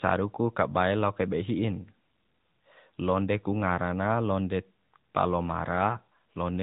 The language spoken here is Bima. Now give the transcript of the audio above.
caru ku kabae lao kaib hi'in londe ku ngara na londe palomara londe